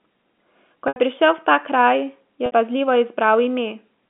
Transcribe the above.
Ko je prišel v ta kraj, je pazljivo izbral ime.